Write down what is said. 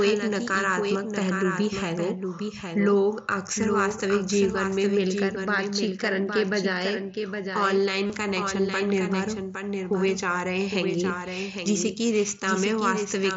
हालाकि एको एक नकारात्मक पहलु भी हेगो। लोग अक्सर वास्तविक जीवन में मिल कर बात चीत करन के बजाय ऑनलाइन कनेक्शन पर निर्भर हुए जा रहे हेन्गे। जिसे कि रिश्ता में वास्तविकता